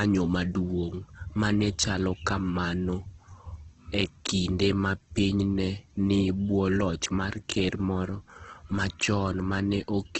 ng'anyo maduong ' ma ne chalo kamano, e kinde ma pinyno ne nie bwo loch mar Ker moro machon ma ne